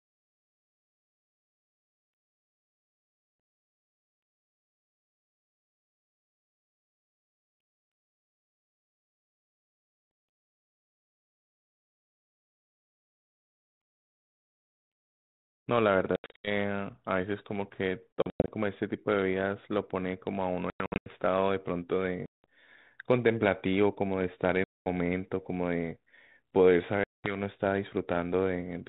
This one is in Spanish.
No, la verdad es que a veces como que tomar como este tipo de bebidas lo pone como a uno en un estado de pronto de contemplativo, como de estar en momento, como de poder saber uno está disfrutando de, de